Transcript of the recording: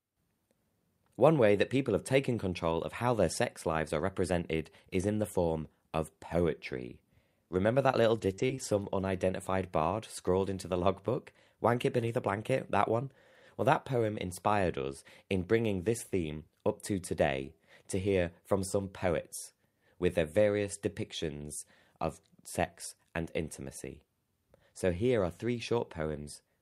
One way that people have taken control of how their sex lives are represented is in the form of poetry. Remember that little ditty some unidentified bard scrawled into the logbook? Wank it beneath a blanket, that one? Well, that poem inspired us in bringing this theme up to today to hear from some poets with their various depictions of sex and intimacy. So here are three short poems